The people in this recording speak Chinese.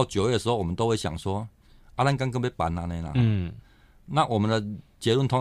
九月的时候，我们都会想说，阿兰刚刚被搬哪里了？嗯。那我们的结论通